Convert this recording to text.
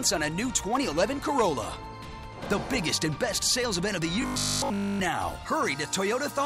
on a new 2011 Corolla. The biggest and best sales event of the year is going on now. Hurry to Toyotathon